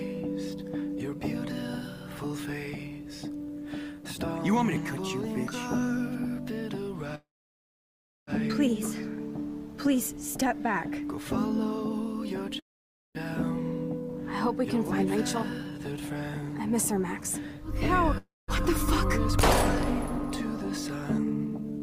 You want me to cut you, bitch? Please. Please step back. Go follow your jam. I hope we can find Rachel. I miss her, Max. How? What the fuck? To the sun.